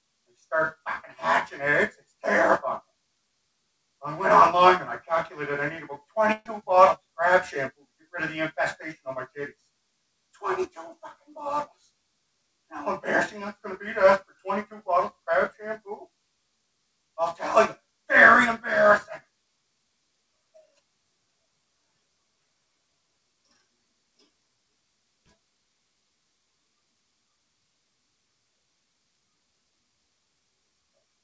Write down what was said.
They start fucking hatching eggs. It's terrifying. I went online and I calculated I need about 22 bottles of crab shampoo to get rid of the infestation on my titties. 22 fucking bottles. how embarrassing that's going to be to